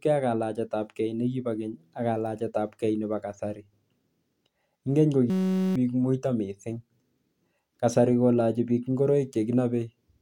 ak kalachetabkei ne kibo keny ak kalachetabkei nebo kasari, ing keny ko piik muito mising, kasari kolachi piik ingoroik che kinobei,